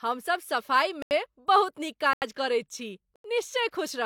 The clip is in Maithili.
हमसभ सफाई मे बहुत नीक काज करैत छी, निश्चय खुश